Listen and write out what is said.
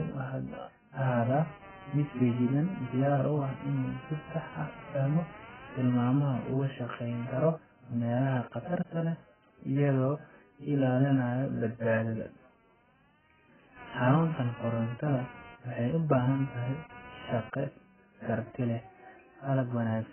ahaadaa mid feejigan, diyaar u ah inuu si sax ah u fahmo tilmaamaha, ugana shaqeyn karo meelaha qatarta badan leh iyadoo la ilaalinayo badbaadada. Xaruntaan korontada waxay u baahan tahay shaqaale karti leh, qalab wanaagsan,